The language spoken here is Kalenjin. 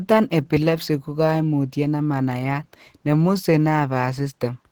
Nothern epilepsy ko kaimutyet nemanaiyat nemusee nervous system